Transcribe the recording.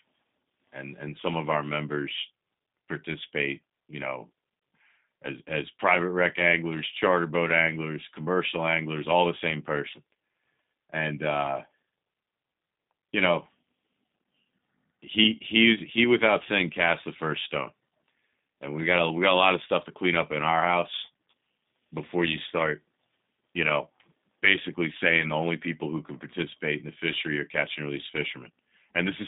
and and some of our members participate. You know, as as private wreck anglers, charter boat anglers, commercial anglers, all the same person. And uh you know, he he's he without saying cast the first stone. And we got a we got a lot of stuff to clean up in our house before you start, you know, basically saying the only people who can participate in the fishery are catch and release fishermen. And this is